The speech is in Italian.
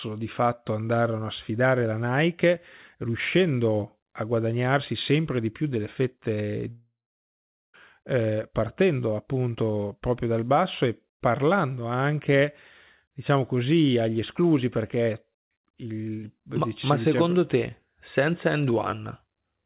di fatto andarono a sfidare la Nike, riuscendo a guadagnarsi sempre di più delle fette eh, partendo appunto proprio dal basso e parlando anche, diciamo così, agli esclusi perché il... Ma, ma secondo te, senza End One,